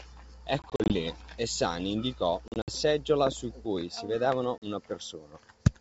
Eccoli lì, e Sani indicò una seggiola su cui si vedevano una persona